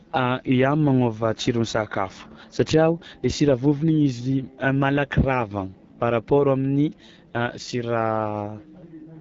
Ia magnôva tsiron'ny sakafo i sira vovony malaky ravana par rapport amin'ny sira